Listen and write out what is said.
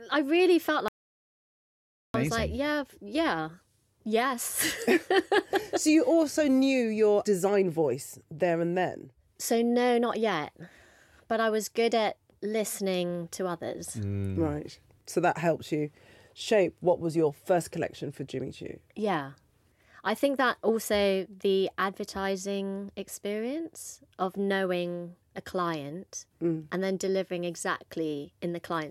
I really felt I was like, yeah, yeah, yes. so you also knew your design voice there and then? So no, not yet. But I was good at listening to others. Mm. mm. Right. So that helps you shape what was your first collection for Jimmy Choo? Yeah. I think that also the advertising experience of knowing a client mm. and then delivering exactly in the client's